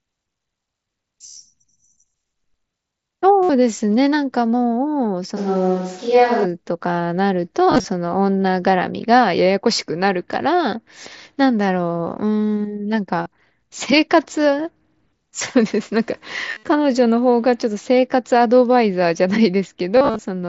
そうですね。なんかもう、その、付き合うとかなると、その女絡みがややこしくなるから、なんだろう、うーん、なんか、生活、そうです。なんか、彼女の方がちょっと生活アドバイザーじゃないですけど、そ